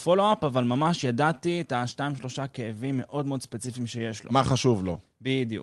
פולו-אפ, אבל ממש ידעתי את השתיים, שלושה כאבים מאוד מאוד ספציפיים שיש לו. מה חשוב לו. בדיוק.